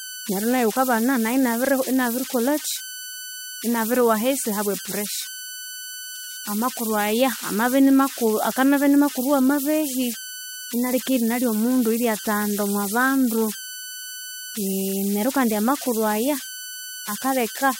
neryo naghu naghu ghukabana iniabitikolhaki inabiriwa ahisi ahabwe pressure, amakuru aya akanabya makuru awa mabehi inialheka erina lhyo mundu eryatsanda omwa bandu neryu kandi amakuru aya